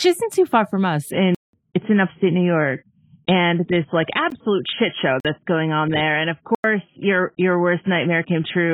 isn't too far from us in it's in upstate New York and this like absolute shit show that's going on there. And of course, your your worst nightmare came true,